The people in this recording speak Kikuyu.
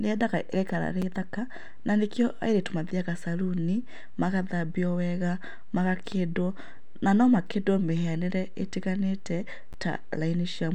nĩyendaga ĩgaikara ĩrĩ thaka, na nĩkĩo airĩtu mathiyaga saruni magathambio wega magakĩndwo na no makĩndwo mĩhianĩre ĩtiganĩte ta raini cia